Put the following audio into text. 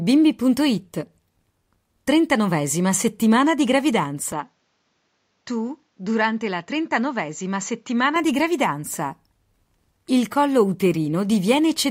bravibimbi.it 39 settimana di gravidanza. Tu durante la 39 settimana di gravidanza. Il collo uterino diviene